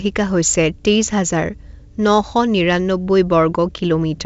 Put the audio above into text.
হৈছে তেইছ হাজাৰ ন শ নিৰান্নব্বৈ বৰ্গ কিলোমিটাৰ।